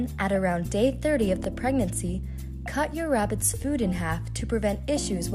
at around day 30 of the pregnancy, Cut your rabbit's food in half to prevent issues